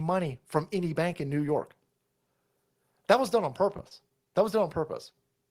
money from any bank in New York. That was done on purpose. That was done on purpose.